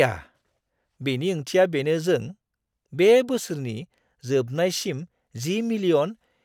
बेनि ओंथिया बेनो जों बे बोसोरनि जोबनायसिम 10 मिलियन